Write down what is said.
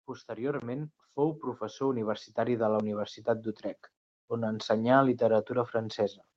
Posteriorment fou professor universitari de la Universitat d'Utrecht, on ensenyà literatura francesa.